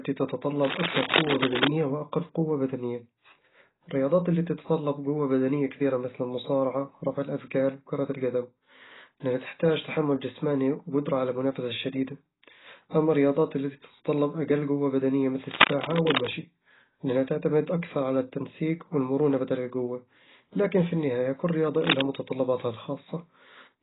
تتطلب أكثر قوة بدنية وأقل قوة بدنية؟ الرياضات اللي تتطلب قوة بدنية كبيرة مثل المصارعة، رفع الأثقال، وكرة القدم، لأنها تحتاج تحمل جسماني وقدرة على المنافسة الشديدة أما الرياضات اللي تتطلب أقل قوة بدنية مثل السباحة أو المشي، لأنها تعتمد أكثر على التنسيق والمرونة بدل القوة لكن في النهاية، كل رياضة الها متطلباتها الخاصة،